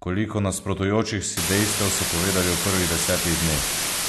Koliko nasprotujočih si dejstev so povedali v prvih desetih dneh!